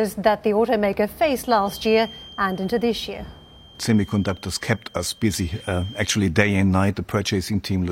that the automaker faced last year and into this year semiconductors kept us busy, uh, actually day and night. The purchasing team,